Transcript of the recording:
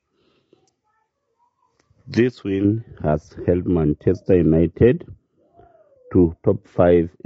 ina mirishoi negira aidimie Man U peilep ompaka erishata e